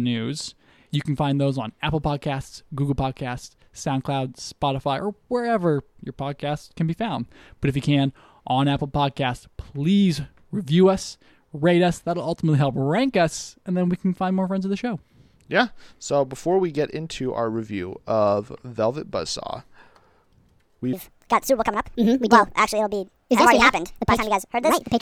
news, you can find those on Apple Podcasts, Google Podcasts, SoundCloud, Spotify, or wherever your podcast can be found. But if you can, on Apple Podcasts, please review us, rate us. That'll ultimately help rank us, and then we can find more friends of the show. Yeah. So before we get into our review of Velvet Buzzsaw, we've got Super Bowl coming up. Mm-hmm. We do. Well, actually, it'll be. It was already happened the Patri- by the time you guys heard this. Right. The Patriots